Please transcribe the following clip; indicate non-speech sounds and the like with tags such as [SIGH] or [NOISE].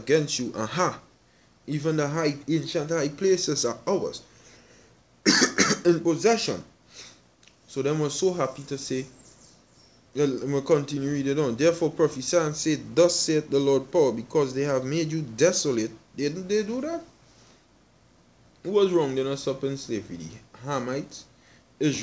against you, Aha, even the high ancient high places are ours [COUGHS] in possession. So then we're so happy to say, we'll continue reading on. Therefore prophesy and say, Thus said the Lord power, because they have made you desolate. Didn't they do that? What's was they us up in slavery the Hamite,